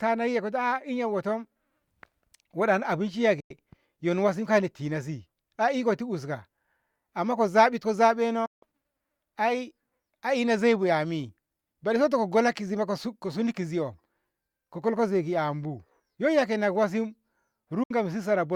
kanaiya kota ah iyye woton hoɗano abinshiye ke yo inwasi kana tinasi a ikoti uska amma ko zabitko zabeno ai a ina zaibuyami, boɗi soto ko gola kizi ki suni kiziyo ko kolko zaiki yabu yoyiya kena kowasi rungamsi sara